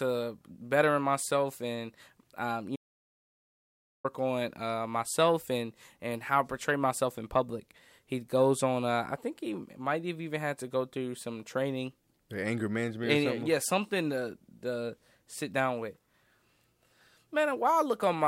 to bettering myself, and um, you work on uh, myself and and how I portray myself in public." He goes on. Uh, I think he might have even had to go through some training. The anger management. And, something? Yeah, something to, to sit down with man, why I look on